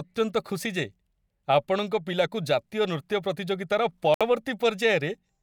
ଅତ୍ୟନ୍ତ ଖୁସି ଯେ ଆପଣଙ୍କ ପିଲାକୁ ଜାତୀୟ ନୃତ୍ୟ ପ୍ରତିଯୋଗିତାର ପରବର୍ତ୍ତୀ ପର୍ଯ୍ୟାୟରେ